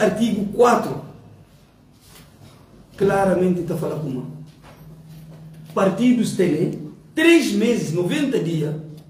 artigo 4, claramente está falando uma. partidos têm três meses, 90 dias,